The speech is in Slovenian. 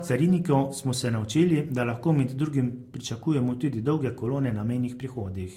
carinikov smo se naučili, da lahko med drugim pričakujemo tudi dolge kolone na mejnih prehodih.